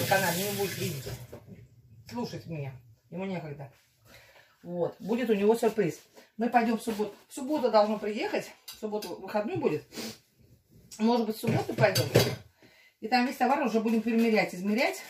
на канале, не будет видеть. Слушать меня. Ему некогда. Вот. Будет у него сюрприз. Мы пойдем в субботу. В субботу должно приехать. В субботу выходной будет. Может быть, в субботу пойдем. И там весь товар уже будем перемерять, измерять.